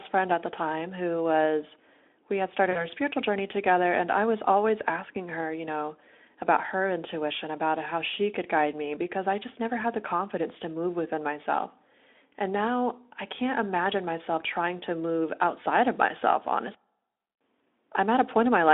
friend at the time who was we had started spiritual journey together and I was always asking her, you know, about her intuition, about how she could guide me because I just never had the confidence to move within myself. And now I can't imagine myself trying to move outside of myself, honestly. I'm at a point in my